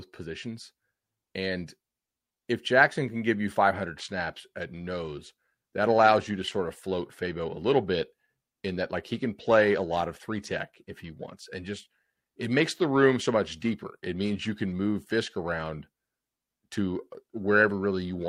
positions. And if Jackson can give you 500 snaps at nose, that allows you to sort of float Fabo a little bit in that, like, he can play a lot of three tech if he wants. And just it makes the room so much deeper. It means you can move Fiske around to uh, wherever really you